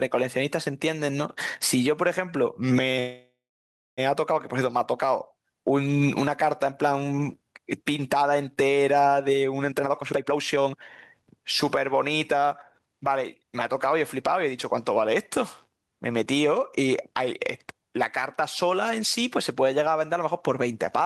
coleccionistas se entienden, ¿no? Si yo, por ejemplo, me ha tocado, que por cierto me ha tocado un- una carta en plan pintada entera de un entrenador con su Typlosion, súper bonita, vale, me ha tocado y he flipado y he dicho, ¿cuánto vale esto? Me metí yo y hay, est- la carta sola en sí, pues se puede llegar a vender a lo mejor por 20